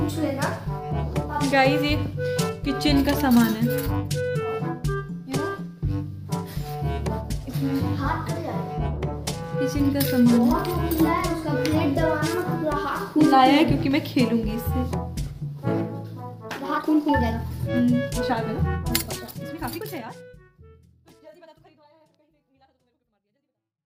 guys ये kitchen का सामान है किचन का सामान फुलाया है क्योंकि मैं खेलूंगी इससे हम्म, इसमें काफी कुछ है यार जल्दी बता तू खरीद आया है तो कहीं से मिला था तो मेरे को मार दिया जल्दी बता